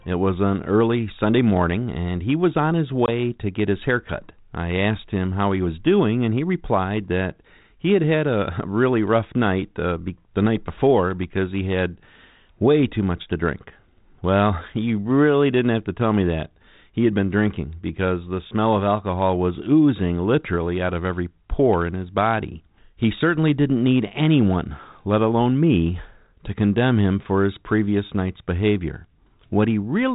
It was an early Sunday morning, and he was on his way to get his haircut. I asked him how he was doing, and he replied that he had had a really rough night uh, be- the night before because he had way too much to drink. Well, you really didn't have to tell me that. He had been drinking because the smell of alcohol was oozing literally out of every pore in his body. He certainly didn't need anyone, let alone me, to condemn him for his previous night's behavior. What he really